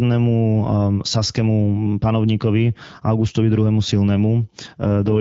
jednému um, saskému panovníkovi, Augustovi II. Silnému, uh,